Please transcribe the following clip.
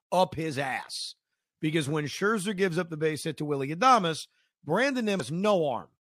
up his ass because when Scherzer gives up the base hit to Willy Adames, Brandon Nimmo, has no arm,